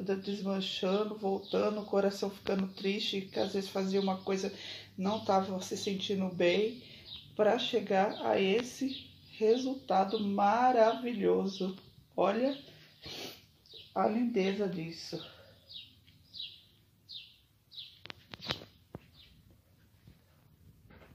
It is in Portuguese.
desmanchando, voltando, o coração ficando triste, que às vezes fazia uma coisa não estava se sentindo bem, para chegar a esse resultado maravilhoso. Olha a lindeza disso.